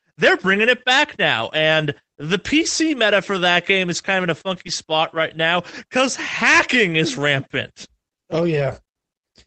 They're bringing it back now. And the PC meta for that game is kind of in a funky spot right now because hacking is rampant. Oh yeah.